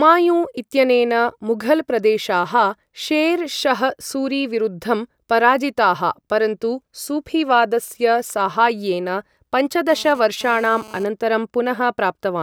हुमायूं इत्यनेन मुघल् प्रदेशाः शेर् शह् सूरिविरुद्धं पराजिताः परन्तु सूऴीवादस्य साहाय्येन पञ्चदश वर्षाणाम् अनन्तरं पुनः प्राप्तवान्।